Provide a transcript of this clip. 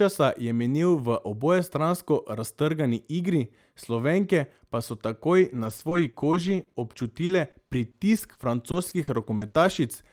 je minil v obojestransko raztrgani igri, Slovenke pa so takoj na svoji koži občutile pritisk francoskih rokometašic,